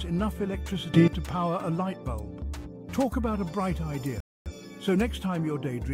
enough electricity to power a light bulb. Talk about a bright idea. So next time you're daydreaming,